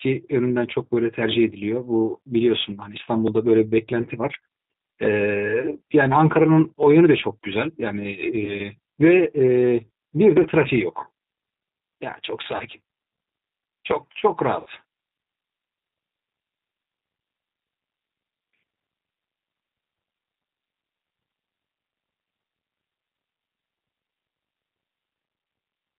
riski yönünden çok böyle tercih ediliyor. Bu biliyorsun hani İstanbul'da böyle bir beklenti var. Ee, yani Ankara'nın o yönü de çok güzel. Yani e, ve e, bir de trafiği yok. Ya çok sakin. Çok çok rahat.